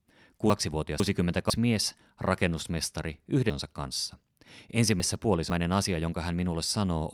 62-vuotias mies, rakennusmestari, yhdessä puolisonsa kanssa. Ensimmäinen asia, jonka hän minulle sanoo,